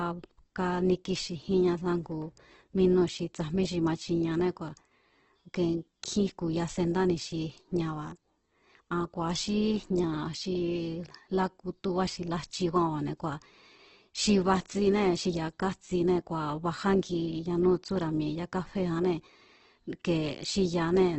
káníkíxijínñá ku̱ mínúu̱ tsajmí xi ma chinieané kua̱ ke nkjín jku̱ya sendani xi jña̱ba̱ an ku̱a̱a xí jña̱ lákútubá xi lájchí kjúánbá xi ba jtsinée̱ xi ya̱a ká jtsinee̱ kua̱ ba̱jángi yanúu̱ tsúra̱ mi̱e̱ yakáféjannée̱ ike xi yaanée̱